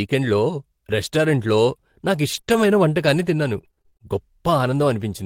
వీకెండ్లో రెస్టారెంట్లో నాకిష్టమైన వంటకాన్ని తిన్నాను, గొప్ప ఆనందం అనిపించింది.